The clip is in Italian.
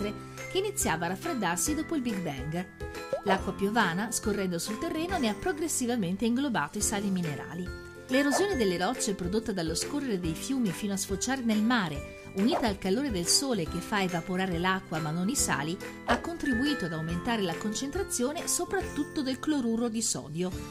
che iniziava a raffreddarsi dopo il Big Bang. L'acqua piovana, scorrendo sul terreno, ne ha progressivamente inglobato i sali minerali. L'erosione delle rocce prodotta dallo scorrere dei fiumi fino a sfociare nel mare unita al calore del sole che fa evaporare l'acqua ma non i sali, ha contribuito ad aumentare la concentrazione soprattutto del cloruro di sodio,